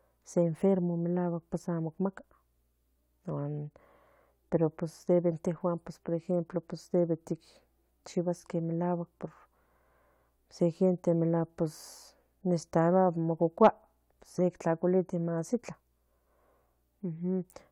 se enfermo pues amo maka guan pero pues intejia te chigasque se gente necesitaría mococua ujim